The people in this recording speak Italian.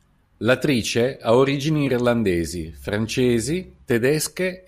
L'attrice ha origini irlandesi, francesi, tedesche